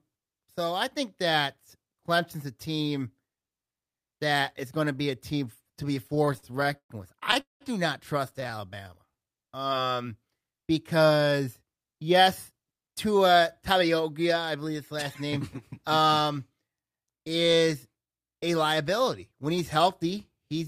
so I think that Clemson's a team that is going to be a team to be forced to reckon with. I do not trust Alabama um, because yes, Tua Tabeogia, I believe his last name, um, is a liability when he's healthy he's